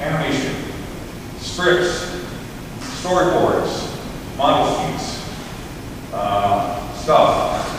storyboards, model sheets, uh, stuff,